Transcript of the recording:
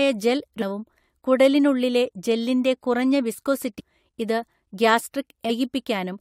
gel രൂപീകരണവും കുടലിനുള്ളിലെ ജെല്ലിന്റെ കുറഞ്ഞ വിസ്കോസിറ്റിയും ഇത് ഗ്യാസ്ട്രിക് വൈകിപ്പിക്കാനും